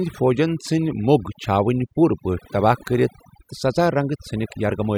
فوجن ژھنہِ مُغ چھاونی پوٗرٕ پٲٹھۍ تباہ کرِتھ تہٕ سزا رنگہِ ژھنِکھ یرغمال